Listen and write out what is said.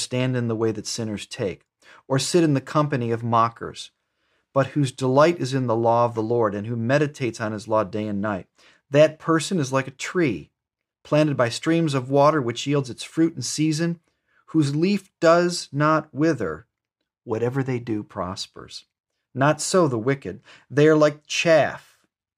stand in the way that sinners take, or sit in the company of mockers, but whose delight is in the law of the Lord, and who meditates on his law day and night. That person is like a tree planted by streams of water, which yields its fruit in season, whose leaf does not wither. Whatever they do prospers. Not so the wicked. They are like chaff